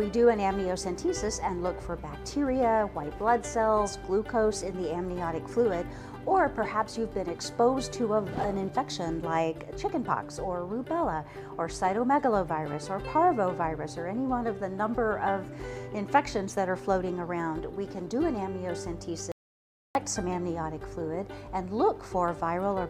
We do an amniocentesis and look for bacteria, white blood cells, glucose in the amniotic fluid, or perhaps you've been exposed to a, an infection like chickenpox or rubella or cytomegalovirus or parvovirus or any one of the number of infections that are floating around. We can do an amniocentesis, collect some amniotic fluid, and look for viral or